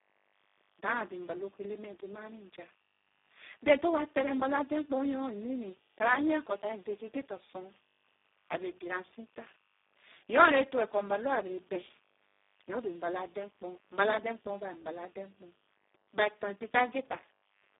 thee be mbalo re-oku eleme demanja then towe teri mbalo aden kpoo-oh kara ya kɔ̄ agita osun abere bera nsii nyor retoto kɔ̄ mbalo abire mben ayna bitna gita